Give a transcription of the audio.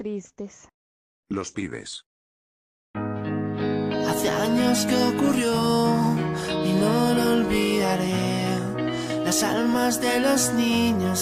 tristes. Los pibes. Hace años que ocurrió y no lo olvidaré. Las almas de los niños